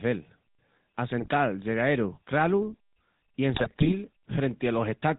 assental llegaerus cralus i ensestil frenti alos estáculus,